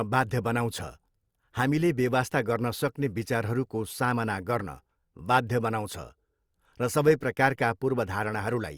बाध्य बनाउँछ, हामीले बेवास्ता गर्न सक्ने विचारहरूको सामना गर्न बाध्य बनाउँछ, र सबै प्रकारका पूर्वधारणाहरूलाई